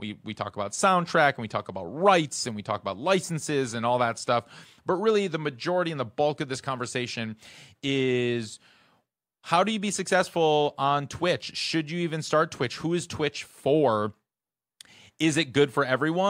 we we talk about soundtrack and we talk about rights and we talk about licenses and all that stuff but really the majority and the bulk of this conversation is how do you be successful on Twitch should you even start Twitch who is Twitch for is it good for everyone